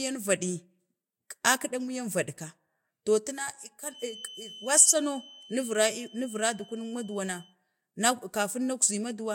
miya vaɗi, a kəɗak miyan vaɗ ɓa, to tuna, kat ee kat kullun wassa no aa ii nə vira du kanək ma duwa na kafin na zii maduwan